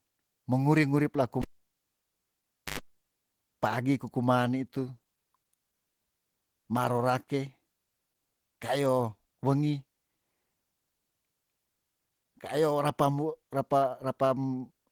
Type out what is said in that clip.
menguri ngurip lekuman pagi kuku mani tu maro ra ke kayo wengi keayo wera pa mo repa- repa-